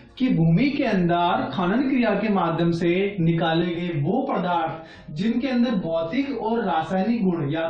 कि भूमि के अंदर खनन क्रिया के माध्यम से निकाले गए वो पदार्थ जिनके अंदर भौतिक और रासायनिक गुण या